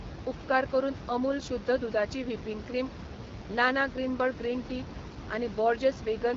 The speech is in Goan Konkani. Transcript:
उपकार करून अमूल शुध्द दुदाची व्हिपिंग क्रीम, लाना ग्रीनबर्ड ग्रीन टी आनी बोर्जेस वेगन